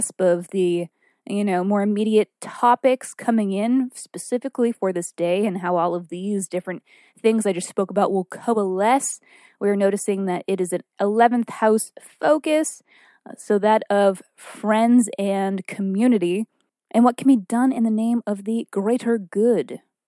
of the you know, more immediate topics coming in specifically for this day and how all of these different things I just spoke about will coalesce. We're noticing that it is an 11th house focus so that of friends and community, and what can be done in the name of the greater good.